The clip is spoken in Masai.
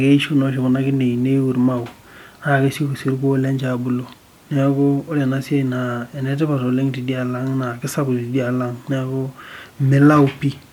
keisho naa oshi Kuna kineji niyiu iramao naa kesioki sii irkuo lenye abulu. Neeku ore enasiai enetipat oleng tidialo ang naa kisapuk tidialo ang neeku milau pi